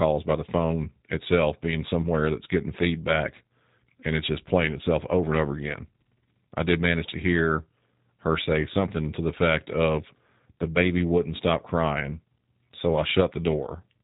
calls by the phone itself being somewhere that's getting feedback, and it's just playing itself over and over again. I did manage to hear her say something to the effect of, "The baby wouldn't stop crying, so I shut the door."